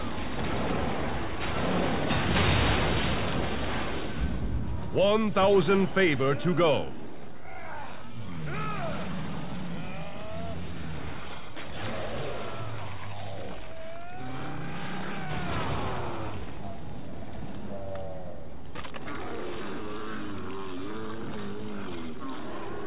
1,000 favor to go.